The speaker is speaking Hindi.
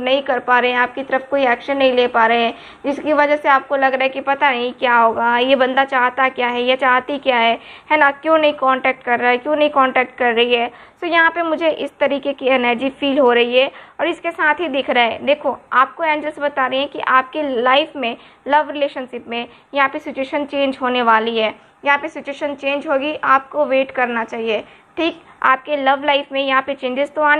नहीं कर पा रहे हैं आपकी तरफ कोई एक्शन नहीं ले पा रहे हैं जिसकी वजह से आपको लग रहा है कि पता नहीं क्या होगा ये बंदा चाह चाहता क्या है या चाहती क्या है है ना क्यों नहीं कांटेक्ट कर रहा है क्यों नहीं कांटेक्ट कर रही है सो so, यहाँ पे मुझे इस तरीके की एनर्जी फील हो रही है और इसके साथ ही दिख रहा है देखो आपको एंजल्स बता रहे हैं कि आपके लाइफ में लव रिलेशनशिप में यहाँ पे सिचुएशन चेंज होने वाली है यहाँ पे सिचुएशन चेंज होगी आपको वेट करना चाहिए ठीक आपके लव लाइफ में यहाँ पे चेंजेस तो